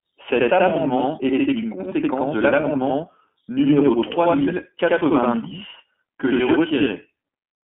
Cet amendement était une conséquence de l’amendement numéro trois mille quatre-vingt-dix, que j’ai retiré.